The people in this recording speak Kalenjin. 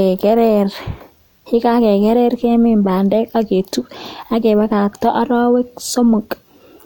kegereer ye kakegerer kemiin bandek, ak ketuub ak kebakata arawek somok,